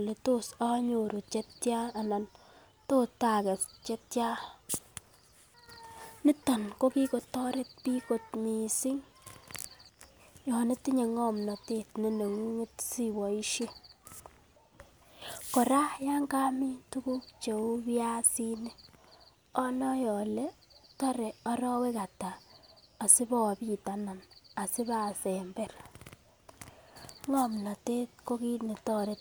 ole tos anyoru che tyan anan tot ages che tyan. Niton ko kigotoret biik kot mising yon itinye ng'omnatet ne neng'ung'et siboishen kora yon kamin tuguk cheu biasinik anoe ole tore arowek ata asibobit ana asibasember ng'omnatet ko kiit ne toreti